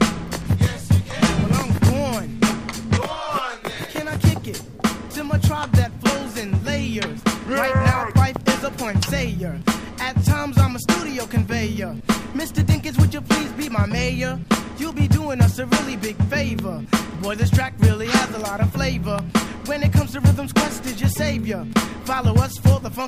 Well, I'm going. Can I kick it? To my tribe that flows in layers. Right now, life is a poinsettia. At times, I'm a studio conveyor. Mr. Dinkins, would you please be my mayor? you'll be doing us a really big favor. Boy, this track really has a lot of flavor. When it comes to rhythm's quest is your savior. Follow us for the funky